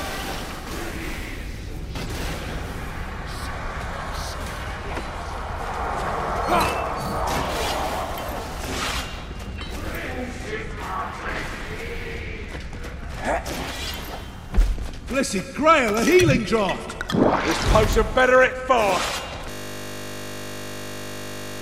Grail a healing draft. This potion better it fast.